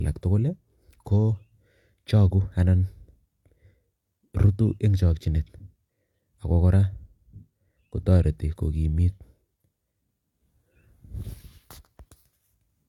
alak tugul Kochoku anan rutu eng chokchinet Ako torei kokimot